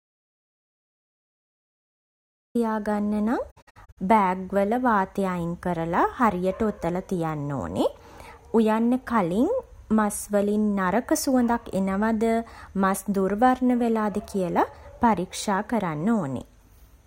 තියා ගන්න නම්, බෑග්වල වාතය අයින් කරලා හරියට ඔතලා තියන්න ඕනේ. උයන්න කලින් මස් වලින් නරක සුවඳක් එනවද, මස් දුර්වර්ණ වෙලාද කියලා පරීක්ෂා කරන්න ඕනේ.